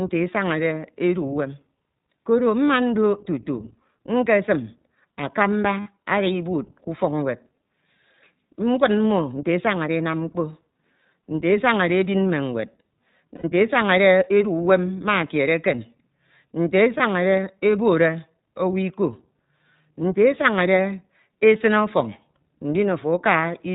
nte esinade edie uwem. kọrọ mma ndok tutu nkesin akamba ada ibud ke ufọk nwed. Nkoud mmo nte esañade enem mkpo. nte esiñade ebin mme mwed. nte esañase edu uwem ma kied eken. nte esañade oboro owu ndin ofo aka